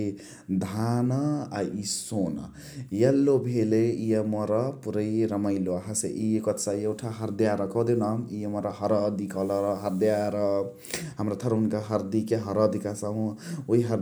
। धान आ इ सोना एल्लो भेले इय मोरा पुरइ रमाइलो हसे इ कथी कह्सइ यउठा हरदेयार कह्देउन इय अ्ने हरदी कलर हरदेयार । हमरा ठारुहुनुका हर्दी के हरदी कह्सहु । उहे